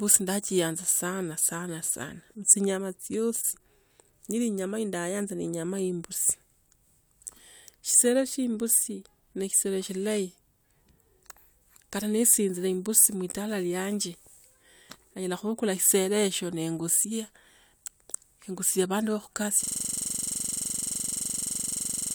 imbusi nayachianza sana sana sana mchinyama choswi. Nyiri nyama indayaanza ne nyama i mbusi, sishelo shya mbusi ni sishelo shilayi, kata nesinjile imbusi mlitala iwanje. Nyala kubukula sishelo iswo nangusilua, nangusilia bandu ba kukasia